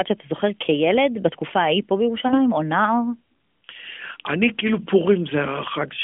שאתה זוכר כילד בתקופה ההיא פה בירושלים, או נער? אני כאילו פורים זה החג